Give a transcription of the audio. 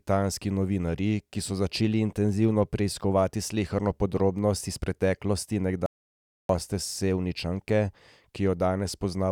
britanski novinarji, ki so začeli intenzivno preiskovati sleherno podrobnost iz preteklosti nekdaj preproste Sevničanke, ki jo danes pozna